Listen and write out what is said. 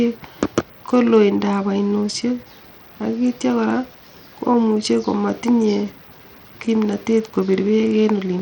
beek ko looindab oinosiek ak kora komuche komatinye kimnatet kobiir beek en olin